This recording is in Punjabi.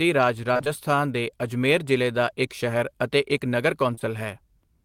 ਰਾਜ ਰਾਜਸਥਾਨ ਦੇ ਅਜਮੇਰ ਜ਼ਿਲ੍ਹੇ ਦਾ ਇੱਕ ਸ਼ਹਿਰ ਅਤੇ ਇੱਕ ਨਗਰ ਕੌਂਸਲ ਹੈ।